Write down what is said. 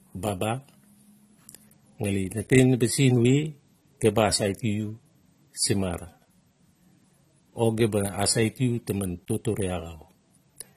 baba ngali na te naba sen we gem ba asauti iu samara. O gem ba asaiti iu taman totore axau.